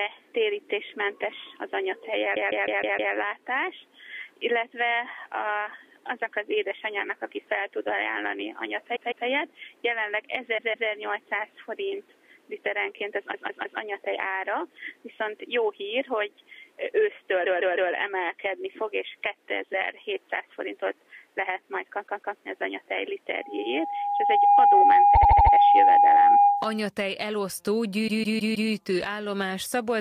térítésmentes az anyateljellátás, illetve a, azok az édesanyának, aki fel tud ajánlani anyatejet, jelenleg 1800 forint literenként az anyatej ára, viszont jó hír, hogy ősztől emelkedni fog, és 2700 forintot lehet majd kapni az anyatej literjéjét, és ez egy adómentes jövedelem. Anyatej elosztó gyűjtő állomás